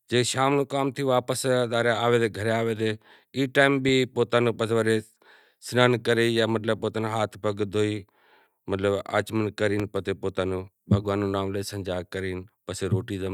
آوے سے تو سنان کرے جاں پوتاں نوں ہاتھ پاگ دھوئی پسے بھگوان نو نام لیسیں پسے روٹلو